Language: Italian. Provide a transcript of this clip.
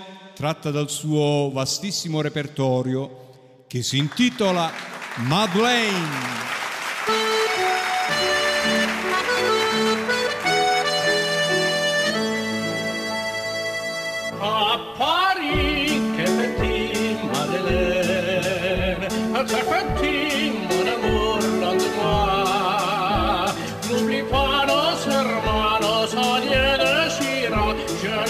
tratta dal suo vastissimo repertorio che si intitola Madeleine. a Paris qu'elle dit Madeleine. Elle serpentine, mon amour, l'un de moi. N'oublie pas nos hermanos, oh Dieu de Chirac, je